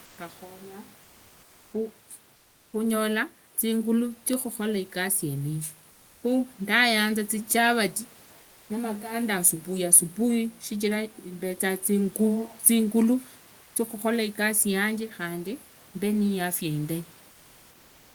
gakhonga khunyola zingulu zia khukhola igasi yeniyi khua ndayanza zicharati namaganda asubui asubui shichira mbeza zingulu zingulu ziakhulkola igasi yanje khandi mbe niafaa indai